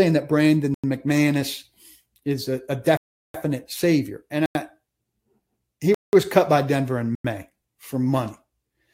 saying that Brandon McManus is a, a definite savior. And I, he was cut by Denver in May for money.